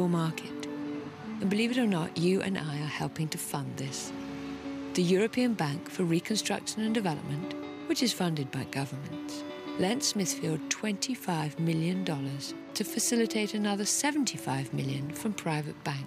market. And believe it or not, you and I are helping to fund this. The European Bank for Reconstruction and Development, which is funded by governments, lent Smithfield $25 million to facilitate another $75 million from private